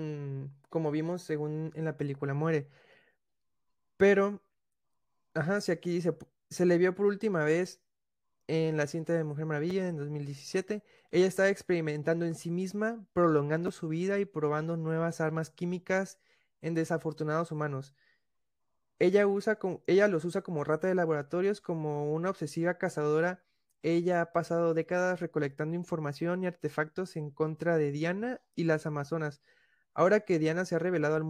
según, como vimos, según en la película muere. Pero, ajá, si aquí dice, se le vio por última vez en la cinta de Mujer Maravilla en 2017, ella estaba experimentando en sí misma, prolongando su vida y probando nuevas armas químicas en desafortunados humanos. Ella, usa ella los usa como rata de laboratorios, como una obsesiva cazadora. Ella ha pasado décadas recolectando información y artefactos en contra de Diana y las Amazonas. Ahora que Diana se ha revelado al